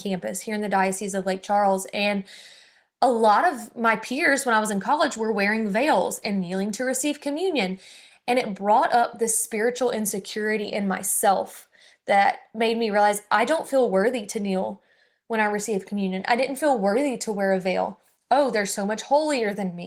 campus here in the Diocese of Lake Charles. And a lot of my peers when I was in college were wearing veils and kneeling to receive communion. And it brought up this spiritual insecurity in myself that made me realize I don't feel worthy to kneel when I receive communion. I didn't feel worthy to wear a veil oh, they're so much holier than